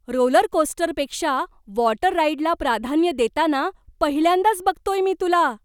रोलरकोस्टरपेक्षा water राइडला प्राधान्य देताना पहिल्यांदाच बघतोय मी तुला!